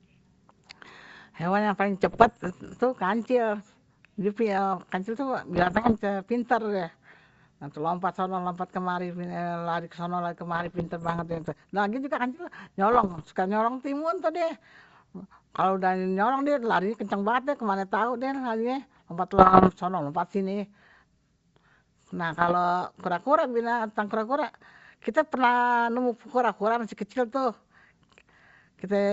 Hewan yang paling cepat tu kancil. Kancil tu keliatannye pintar deh. Lompat-lompat kemari, lari kemari, pintar banget. Lagi juga kancil nyolong. Suka nyolong timun tuh deh. Kalau udah nyolong dia lari kencang banget deh. Ke mana tahu deh. Lompat lompat sini. Nah, kalau kura-kura, binatang kura-kura, kite pernah nemu kura-kura masih kecil tuh. kite